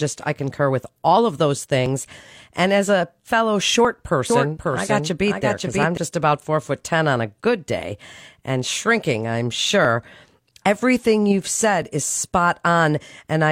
I concur with all of those things. And as a fellow short person, I got you beat there because I'm just about four foot 10 on a good day and shrinking, I'm sure. Everything you've said is spot on. And I